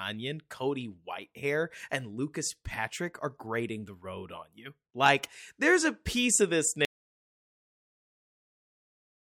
Tonyan, Cody Whitehair, and Lucas Patrick are grading the road on you. Like, there's a piece of this, Nick,